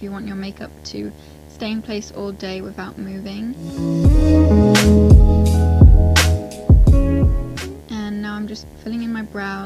you want your makeup to stay in place all day without moving. brows